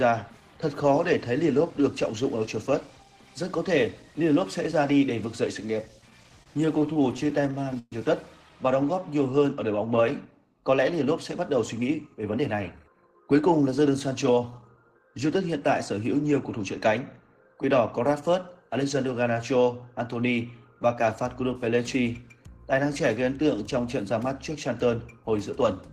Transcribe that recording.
ra. Thật khó để thấy Lindelof được trọng dụng ở Trafford. Rất có thể Lindelof sẽ ra đi để vực dậy sự nghiệp. Nhiều cầu thủ chia tay Man United và đóng góp nhiều hơn ở đội bóng mới. Có lẽ Lindelof sẽ bắt đầu suy nghĩ về vấn đề này. Cuối cùng là Jadon Sancho. United hiện tại sở hữu nhiều cầu thủ chạy cánh. Quỷ đỏ có Radford, Alexander Garnacho, Anthony và cả Facundo Pellegrini Tài năng trẻ gây ấn tượng trong trận ra mắt trước Charlton hồi giữa tuần.